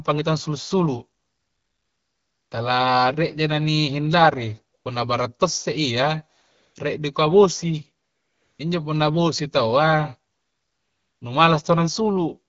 gampangi taua sulu-sulu tala rie ji na ni hindari punna bara to'si iyya rie dikua bosi' injo punna bosi' tawwa nu malasa orang sulu